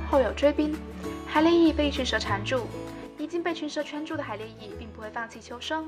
后有追兵，海猎翼被一群蛇缠住。已经被群蛇圈住的海鬣蚁并不会放弃求生，